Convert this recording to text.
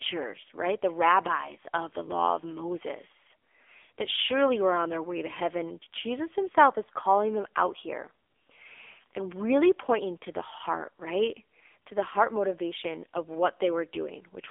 teachers, right? The rabbis of the law of Moses that surely were on their way to heaven, Jesus himself is calling them out here and really pointing to the heart, right? To the heart motivation of what they were doing, which